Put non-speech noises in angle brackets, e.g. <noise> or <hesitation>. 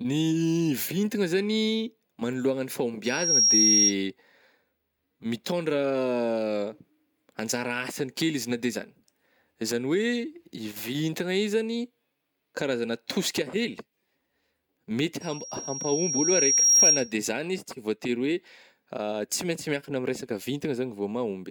Ny <hesitation> vintagna zany manoloagna ny fahombiazagna de mitôndra <hesitation> anjara asany kely na de zany, zany hoe i vintagna io zany karazagna tosika hely mety hap- hampahomby ôlo araika fa na de zany izy tsy voatery hoe <hesitation> tsy maintsy miankigna amin'ny resaka vintagna zany vô mahomby.